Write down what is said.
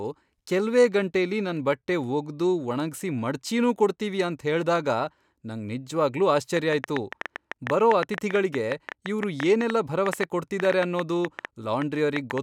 ಕೆಲ್ವೇ ಗಂಟೆಲಿ ನನ್ ಬಟ್ಟೆ ಒಗ್ದು, ಒಣಗ್ಸಿ, ಮಡ್ಚಿನೂ ಕೊಡ್ತೀವಿ ಅಂತ್ ಹೇಳ್ದಾಗ ನಂಗ್ ನಿಜ್ವಾಗ್ಲೂ ಆಶ್ಚರ್ಯ ಆಯ್ತು. ಬರೋ ಅತಿಥಿಗಳ್ಗೆ ಇವ್ರು ಏನೆಲ್ಲ ಭರವಸೆ ಕೊಡ್ತಿದಾರೆ ಅನ್ನೋದು ಲಾಂಡ್ರಿಯೋರಿಗ್